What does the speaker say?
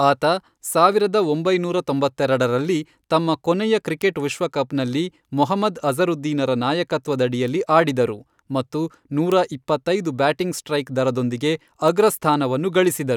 ಆತ ಸಾವಿರದ ಒಂಬೈನೂರ ತೊಂಬತ್ತೆರೆಡರಲ್ಲಿ, ತಮ್ಮ ಕೊನೆಯ ಕ್ರಿಕೆಟ್ ವಿಶ್ವಕಪ್ನಲ್ಲಿ ಮೊಹಮ್ಮದ್ ಅಜ಼ರುದ್ದೀನರ ನಾಯಕತ್ವದಡಿಯಲ್ಲಿ ಆಡಿದರು ಮತ್ತು ನೂರಾ ಇಪ್ಪತ್ತೈದು ಬ್ಯಾಟಿಂಗ್ ಸ್ಟ್ರೈಕ್ ದರದೊಂದಿಗೆ ಅಗ್ರಸ್ಥಾನವನ್ನು ಗಳಿಸಿದರು.